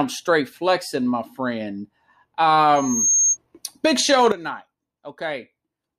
straight flexing, my friend. Um, big show tonight. Okay.